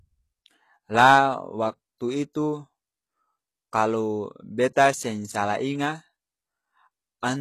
La waktu itu kalu beta seng salah inga,